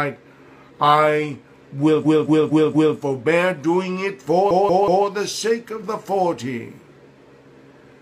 I will forbear doing it for the sake of the forty.